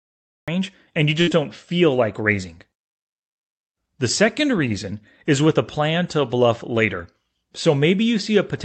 their range and you just don't feel like raising. The second reason is with a plan to bluff later. So maybe you see a